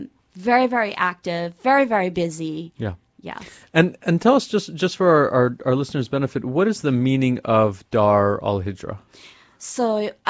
very, very active, very, very busy. Yeah. Yes. And and tell us just just for our, our, our listeners' benefit, what is the meaning of Dar al Hijra? So